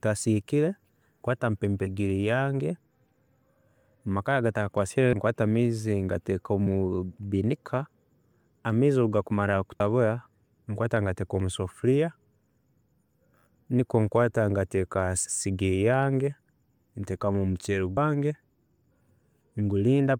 ogutasiikire, nkaata mpemba esigiri yange, amakarai obu gakuba gakwaasire, nkwaata amaizi ngateeka mu binika, amaizi obugakumara kutabura, nkwaata ngateeka omusafuriya, nikwo nkwaata ngateeka ha sigiri yange, nteekamu omuceeri gwange, ngurinda